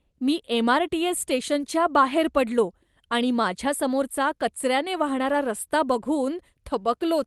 मी MRTS स्टेशनच्या बाहेर पडलो आणि माझ्यासमोरचा कचऱ्याने वाहणारा रस्ता बघून थबकलोच.